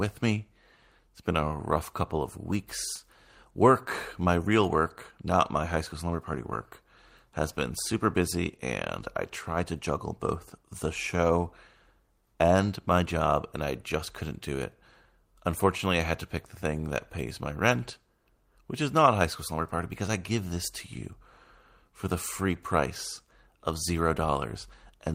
with me. It's been a rough couple of weeks work, my real work, not my high school slumber party work, has been super busy, and I tried to juggle both the show and my job, and I just couldn't do it. Unfortunately, I had to pick the thing that pays my rent, which is not high school slumber party because I give this to you for the free price of zero dollars and